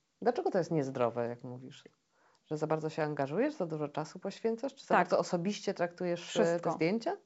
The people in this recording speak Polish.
Dlaczego to jest niezdrowe, jak mówisz? Że za bardzo się angażujesz, za dużo czasu poświęcasz? Czy za tak. bardzo osobiście traktujesz e, wszystko. te zdjęcia?